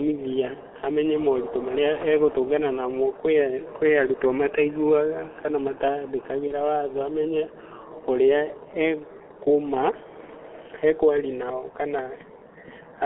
gũthomithia, amenye moritũ marĩa agũtũngana namo .Kwĩ arutwo mataiguaga kana matathĩkagĩra watho amenye ũrĩa ekũma ekwaria nao kana